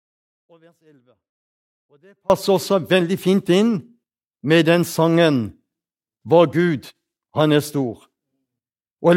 passer også veldig fint inn med den sangen vår Gud, han er stor. Og